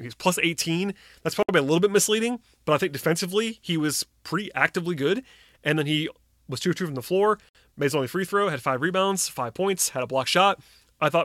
He's plus 18. That's probably a little bit misleading, but I think defensively he was pretty actively good. And then he was 2 2 from the floor, made his only free throw, had five rebounds, five points, had a block shot. I thought